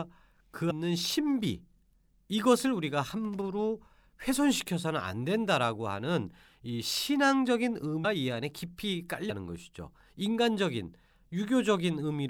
그 있는 신비 이것을 우리가 함부로 훼손시켜서는 안 된다라고 하는 이 신앙적인 의미가 이 안에 깊이 깔려 있다는 것이죠. 인간적인 유교적인